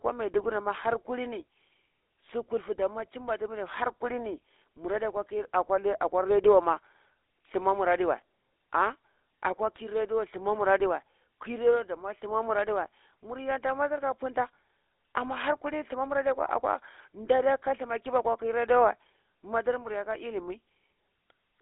kwa maidugunri ma har kulini su kulfu damua chimba tumurni harkulini muradai kwa kir akwa kir akwa rediyo ma tumamu adewa ah akwa kir radio thumamu adiwa, kir radiwo na thuma mu adiwa mur yanta madar ka punta amma harkulini thuma mumuradi akwa akwa dadiya ka thuma kibaku kwa ki radio wəi, madar mur ye ka ilimi